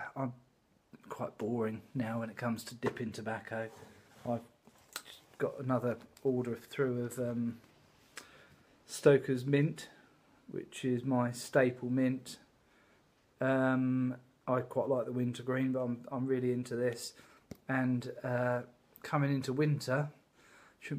I'm quite boring now when it comes to dipping tobacco. I've got another order through of um, Stoker's Mint, which is my staple mint. Um, I quite like the wintergreen, but I'm, I'm really into this. And uh, coming into winter, shouldn't